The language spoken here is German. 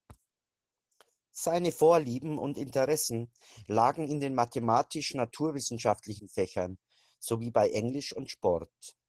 Seine Vorlieben und Interessen lagen in den mathematisch-naturwissenschaftlichen Fächern, sowie bei Englisch und Sport.